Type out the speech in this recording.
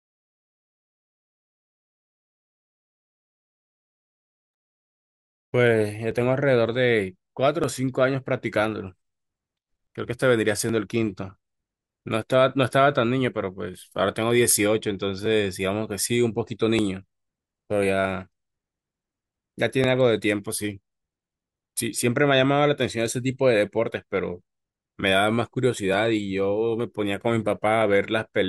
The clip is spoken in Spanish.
Pues yo tengo alrededor de cuatro o cinco años practicándolo. Creo que este vendría siendo el quinto. No estaba, no estaba tan niño, pero pues ahora tengo 18, entonces digamos que sí, un poquito niño, pero ya, ya tiene algo de tiempo, sí. Sí, siempre me ha llamado la atención ese tipo de deportes, pero me daba más curiosidad y yo me ponía con mi papá a ver las